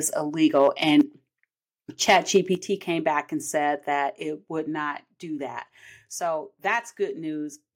illegal. And ChatGPT came back and said that it would not do that. So that's good news.